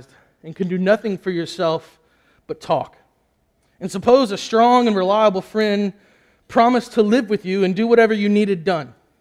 and can do nothing for yourself but talk. And suppose a strong and reliable friend promised to live with you and do whatever you needed done.